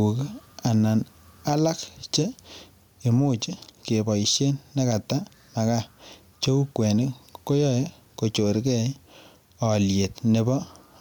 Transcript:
alak Che Imuch keboisien nekata makaa cheu kwenik ko yoe ko chorgei alyet nebo